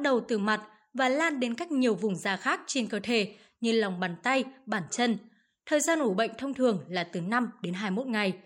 đầu từ mặt và lan đến các nhiều vùng da khác trên cơ thể như lòng bàn tay, bàn chân. Thời gian ủ bệnh thông thường là từ 5 đến 21 ngày.